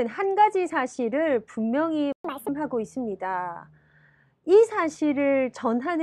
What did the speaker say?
한 가지 사실을 분명히 말씀하고 있습니다. 이 사실을 전하는